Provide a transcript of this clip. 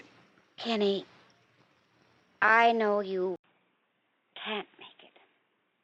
Kenny, I know you can't make it.